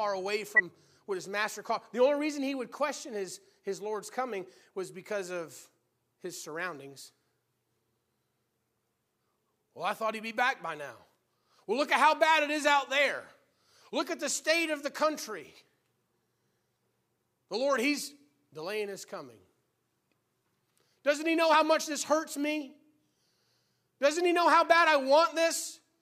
away from what his master called. The only reason he would question his, his Lord's coming was because of his surroundings. Well, I thought he'd be back by now. Well, look at how bad it is out there. Look at the state of the country. The Lord, He's delaying His coming. Doesn't he know how much this hurts me? Doesn't he know how bad I want this?